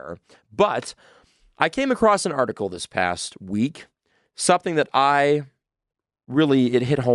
But I came across an article this past week, something that I really it hit home